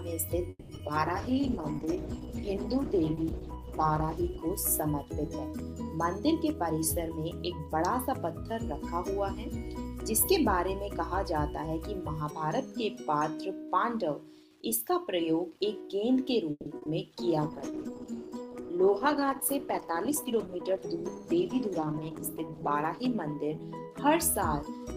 में स्थित बाराही मंदिर हिंदू देवी बाराही को समर्पित है मंदिर के परिसर में एक बड़ा सा पत्थर रखा हुआ है जिसके बारे में कहा जाता है कि महाभारत के पात्र पांडव इसका प्रयोग एक गेंद के रूप में किया करते थे लोहाघाट से 45 किलोमीटर दूर देवी दुरा में स्थित बाराही मंदिर हर साल